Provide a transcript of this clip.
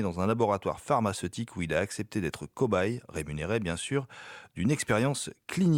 dans un laboratoire pharmaceutique où il a accepté d'être cobaye, rémunéré bien sûr, d'une expérience clinique.